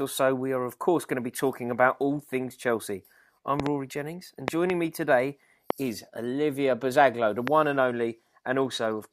or so, we are, of course, going to be talking about all things Chelsea. I'm Rory Jennings, and joining me today is Olivia Buzaglo, the one and only, and also, of